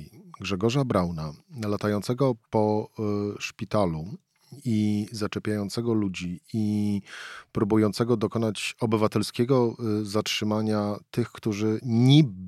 Grzegorza Brauna, latającego po e, szpitalu i zaczepiającego ludzi i próbującego dokonać obywatelskiego e, zatrzymania tych, którzy niby